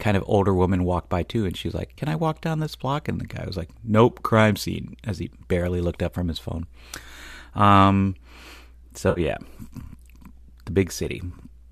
kind of older woman walked by too, and she's like, "Can I walk down this block?" And the guy was like, "Nope, crime scene," as he barely looked up from his phone. Um, so yeah, the big city.